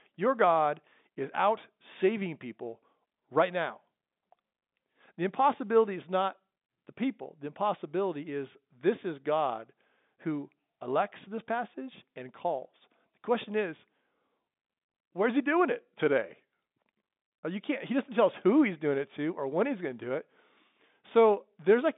Your God is out saving people right now. The impossibility is not the people, the impossibility is this is God who elects this passage and calls. The question is, where's he doing it today? Uh, you can't, he doesn't tell us who he's doing it to or when he's going to do it. So there's like